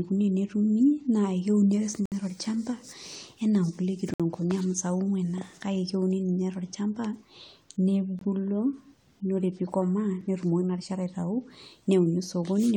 enikuni petumi na keuni ake sinche tolchamba ana nkulie kitunguuni amu saumu ena, kake keuni Nye tolchamba nebulu na ore peikomaa netumokini aitau neyauni osokoni